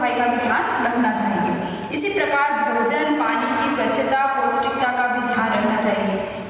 सफाई का भी ध्यान रखना चाहिए इसी प्रकार भोजन पानी की स्वच्छता पौष्टिकता का भी ध्यान रखना चाहिए